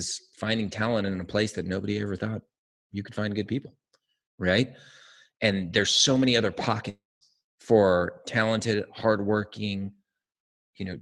finding talent in a place that nobody ever thought you could find good people, right? And there's so many other pockets for talented, hardworking, you know,